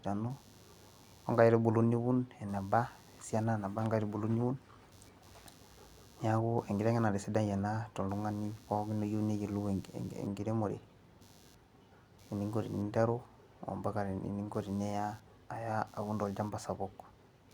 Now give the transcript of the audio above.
tesidano, onkaitubulu niun eneba, esiana neba inkaitubulu niun, neeku enkitengenare sidai ena toltungani pookin oyieu neyiolou enkiremore. eninko teninteru mpaka eninko teniya aya aun tolchampa sapuk.